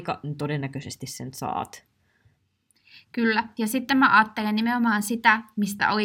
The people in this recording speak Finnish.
niin todennäköisesti sen saat. Kyllä, ja sitten mä ajattelen nimenomaan sitä, mistä